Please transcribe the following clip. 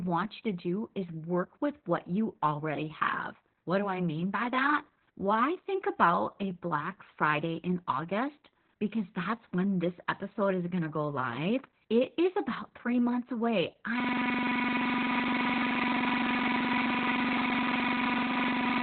want you to do is work with what you already have. What do I mean by that? Why think about a Black Friday in August? Because that's when this episode is going to go live. It is about three months away, I upcoming